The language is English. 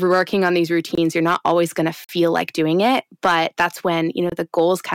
working on these routines, you're not always going to feel like doing it. But that's when, you know, the goals kind